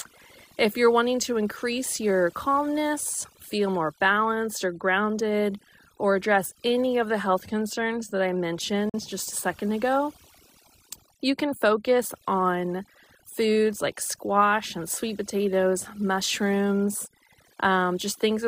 If you're wanting to increase your calmness, feel more balanced or grounded, or address any of the health concerns that I mentioned just a second ago, you can focus on foods like squash and sweet potatoes, mushrooms, um, just things that